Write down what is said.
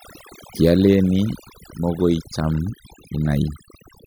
kialeni mokoicham inai